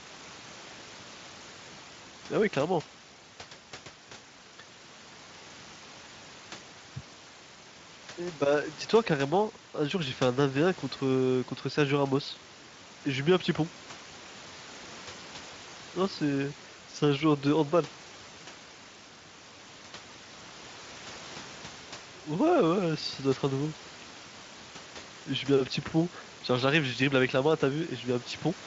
ah oui, clairement. Et bah, dis-toi, carrément, un jour, j'ai fait un 1v1 contre, contre Sergio Ramos. J'ai mis un petit pont. Non, c'est c'est un joueur de handball. Ouais, ouais, ça doit être un nouveau. J'ai mis un petit pont. Genre, j'arrive, je dribble avec la main, t'as vu? Et je mets un petit pont.